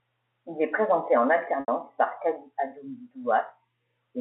Il est présenté en alternance par Kady Adoum-Douass et